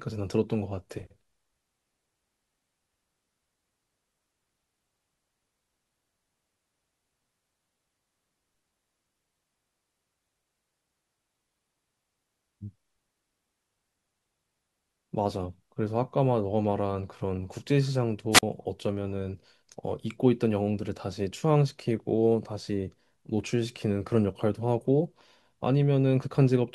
난 들었던 것 같아. 맞아. 그래서 아까 말 너가 말한 그런 국제시장도 어쩌면은 어, 잊고 있던 영웅들을 다시 추앙시키고 다시 노출시키는 그런 역할도 하고 아니면은 극한